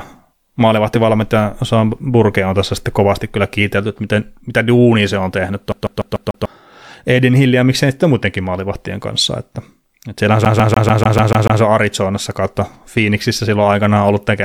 maalivahtivalmentaja Sam Burke on tässä sitten kovasti kyllä kiitelty, että miten, mitä duunia se on tehnyt tuon Aiden Hill ja miksei sitten muutenkin maalivahtien kanssa, että, että siellähän se on Arizonassa kautta Phoenixissa silloin aikanaan ollut